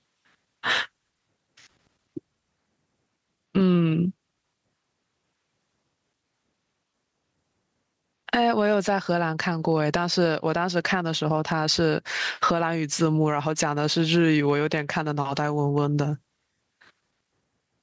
嗯，哎，我有在荷兰看过哎，但是我当时看的时候，它是荷兰语字幕，然后讲的是日语，我有点看的脑袋嗡嗡的。